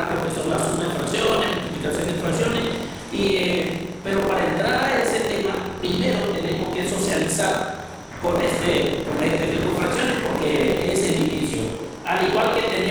con lo que son las suma de fracciones, multiplicación de fracciones. Y, eh, pero para entrar a ese tema, primero tenemos que socializar con este, tipo de este, fracciones porque es el inicio. Al igual que tenemos